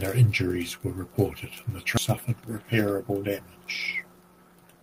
injuries were reported, and the suffered repairable damage.